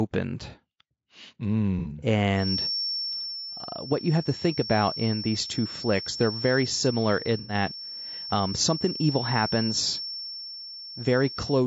opened. Mm. And uh, what you have to think about in these two flicks, they're very similar in that um, something evil happens very close